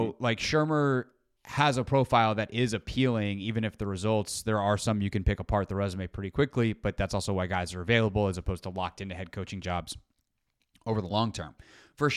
mm-hmm. like Shurmur has a profile that is appealing, even if the results there are some you can pick apart the resume pretty quickly, but that's also why guys are available as opposed to locked into head coaching jobs over the long term. For